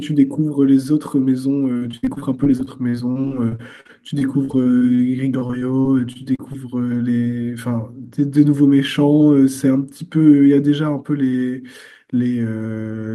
tu découvres les autres maisons, euh, tu découvres un peu les autres maisons, euh, tu découvres euh, Grigorio, euh, tu découvres euh, les, enfin, des, des nouveaux méchants. euh, c'est un petit peu, il y a déjà un peu les, les, euh,